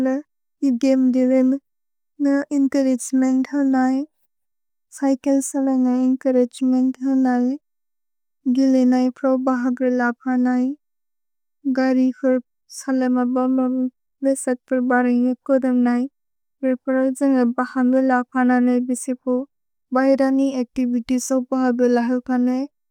इदेअम् दिरेम् न एन्चोउरगेमेन्त् हनय्। सैकल् सल न एन्चोउरगेमेन्त् हनय्। गिले नै प्रओ बहग्र लभनय्। गरि हर्प् सल म बबम् वेसत् प्रओ बरय् नेकोदम् नै। प्रपर जेमे बहग्र लभननय् बेसेपो बैरनि अच्तिवितिएसो बहग्र लभनय्।